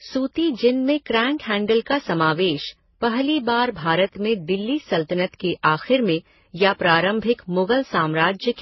सूती जिन में क्रैंक हैंडल का समावेश, पहली बार भारत में दिल्ली सल्तनत के आख़िर में या प्रारंभिक मुग़ल साम्राज्य के